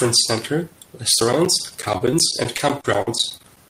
center, restaurant, cabins, and campgrounds.